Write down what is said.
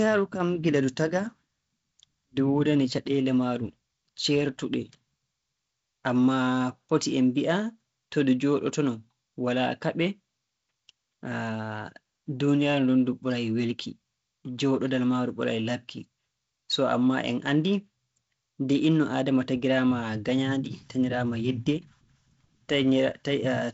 kam gila ndu tagaa, ndu woodani caɗeele maaru ceertuɗe. Ammaa foti en mbi'a to ndu jooɗotono walaa kaɓe duuniyaaru ndun ndu ɓuray welki. SO ammaa en anndi, nde innu aadama tagiraama nganyaandi, tagiraama yiɗde tanyir- tayir-